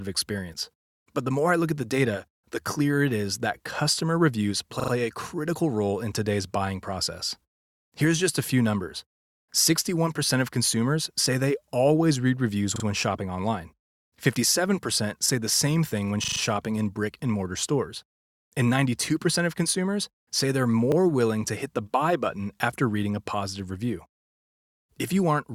experience. But the more I look at the data, the clearer it is that customer reviews play a critical role in today's buying process. Here's just a few numbers 61% of consumers say they always read reviews when shopping online. 57% say the same thing when shopping in brick and mortar stores. And 92% of consumers say they're more willing to hit the buy button after reading a positive review. If you aren't